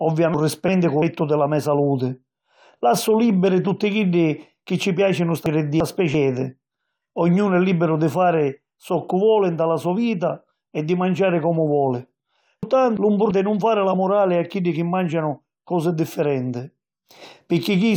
ovviamenti cu rispettu di la me saluti. Lassu lìbiri tutti chiddi chi ci piàcinu sta speci di dieti. Ognunu è lìbiru di fari zoccu voli nta la so vita e di manciari comu voli. Lu mpurtanti è nun fari la murali a chiddi chi màncianu cosi differenti; picchì